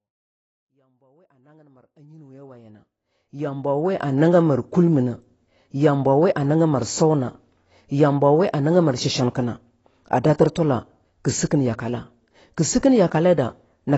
yambo we a naginmira nyin eyawayina. Yambowe a nigimir kulmine, yambo we a nigimir suena, yambo we anigimir shehinkina a datir tula kii sikkin yakale, kii sikkin yakale da naka